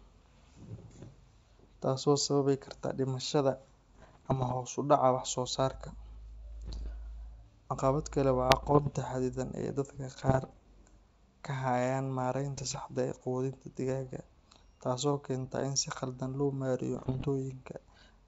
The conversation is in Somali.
taasoo sababi karta dhimashada ama hoos u dhaca wax soo saarka. Caqabad kale waa aqoonta xaddidan ee dadka qaar ka hayaan maaraynta saxda ah ee quudinta digaagga, taasoo keenta in si khaldan loo maareeyo cuntooyinka,